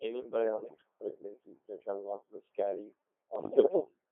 anembryonic pregnancies that have not miscarried on their own.